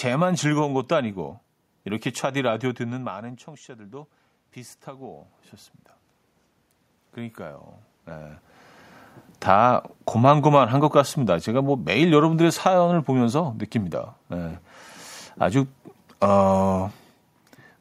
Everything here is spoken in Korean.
쟤만 즐거운 것도 아니고, 이렇게 차디 라디오 듣는 많은 청취자들도 비슷하고 하셨습니다. 그러니까요. 네. 다 고만고만한 것 같습니다. 제가 뭐 매일 여러분들의 사연을 보면서 느낍니다. 네. 아주, 어,